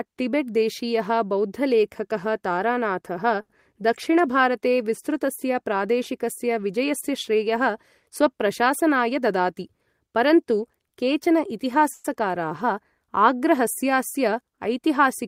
Tibet देशीयः बौद्धलेखकः तारानाथः दक्षिणभारते विस्तृतस्य प्रादेशिकस्य विजयस्य श्रेयः स्वप्रशासनाय ददाति, परन्तु केचन इतिहासकाराः आग्रहस्यास्य ऐतिहासिक्यां